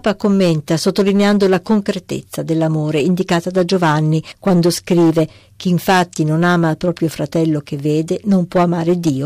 commenta sottolineando la concretezza dell'amore indicata da Giovanni quando scrive chi infatti non ama il proprio fratello che vede non può amare Dio